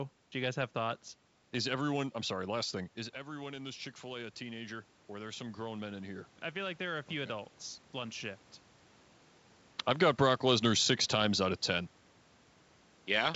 Do you guys have thoughts? Is everyone, I'm sorry, last thing, is everyone in this Chick fil A a teenager or there's some grown men in here? I feel like there are a few okay. adults, lunch shift. I've got Brock Lesnar six times out of 10. Yeah.